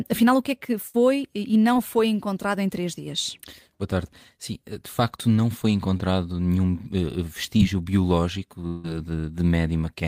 Afinal, o que é que foi e não foi foi encontrado em três dias. Boa tarde. Sim, eh, de facto não foi encontrado nenhum eh, eh, vestígio biológico de, de, de Maddie McCann.